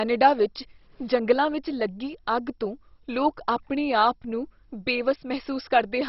Canada ਵਿੱਚ ਜੰਗਲਾਂ ਵਿੱਚ ਲੱਗੀ ਅੱਗ ਤੋਂ ਲੋਕ ਆਪਣੇ ਆਪ ਨੂੰ ਬੇਵੱਸ ਮਹਿਸੂਸ ਕਰਦੇ